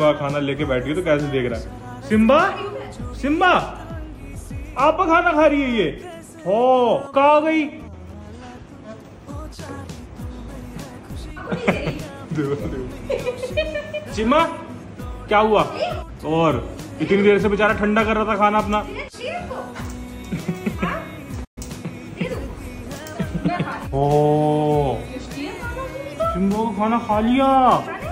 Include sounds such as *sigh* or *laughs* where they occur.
खाना लेके बैठ गई तो कैसे देख रहा है सिम्बा सिम्बा आप खाना खा रही है ये हो कहा गई सिम्बा *laughs* क्या हुआ और इतनी देर से बेचारा ठंडा कर रहा था खाना अपना ओ *laughs* को खाना खा लिया